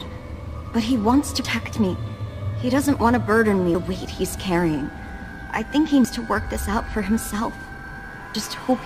but he wants to protect me. He doesn't want to burden me the weight he's carrying. I think he needs to work this out for himself. just hope